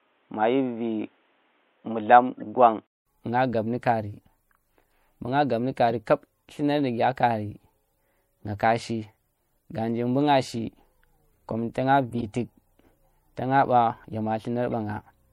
mayi vee mulang gwan nga gab nu̱ kari kap llunar nu kari ngaka shi gaanje mbu nga shi kom tanang vee tik tana ɓa yam llunar banga,